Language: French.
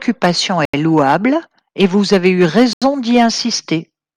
préoccupation est louable, et vous avez eu raison d’y insister.